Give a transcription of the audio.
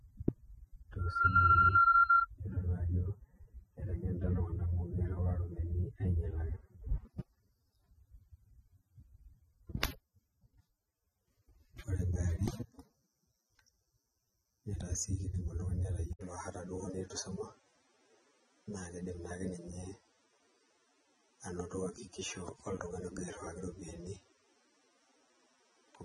toosimui iyolo naa ajo eteng'enita iltunganak mukure irhiwaa iropiani ainyalaki Ore em'bae eare etaa sii kidim oltung'ani atayiolo ata hoo duo neitu isuma naa kiidim naake ninye anoto hakikisho oltung'ani ogira airhiwaki iropiani